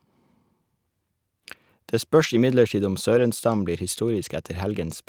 Det spørs imidlertid om Sörenstam blir historisk etter helgens